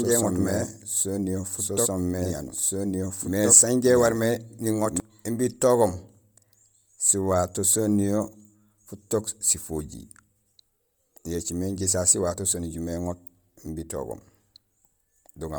iŋoot mé so soomé soniyee futook niyanuur. Mais saan injé iwaréén mé iŋoot imbi togoom, siwato soniyee futook sifojiir. Yo écimé injé sasé siwato so nijumé iŋoot imbi togoom do